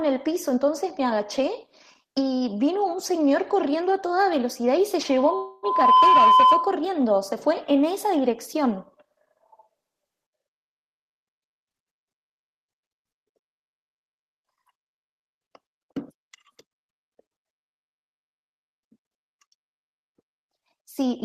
en el piso, entonces me agaché y vino un señor corriendo a toda velocidad y se llevó mi cartera y se fue corriendo, se fue en esa dirección. Sí,